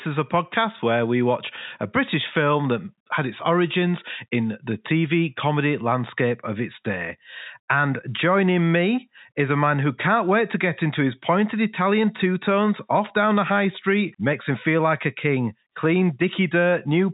is a podcast where we watch a British film that had its origins in the TV comedy landscape of its day. And joining me is a man who can't wait to get into his pointed Italian two tones off down the high street, makes him feel like a king. Clean dicky dirt, new